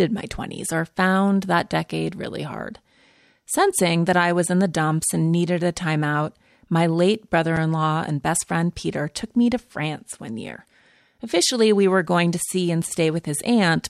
my 20s or found that decade really hard. Sensing that I was in the dumps and needed a timeout, my late brother in law and best friend Peter took me to France one year. Officially, we were going to see and stay with his aunt,